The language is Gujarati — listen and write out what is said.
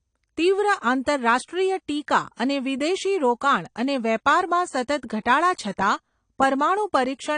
તીવ્ર આંતરરાષ્ટ્રીય ટીકા અને વિદેશી રોકાણ અને વેપારમાં સતત ઘટાડા છતાં, પરમાણુ પરીક્ષણ